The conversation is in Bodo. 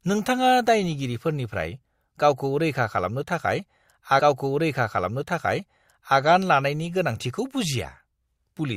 नोंथाङा दायनिगिरिफोरनिफ्राय गावखौ रैखा खालामनो थाखाय आगान लानायनि गोनांथिखौ बुजिया। (पुलिस)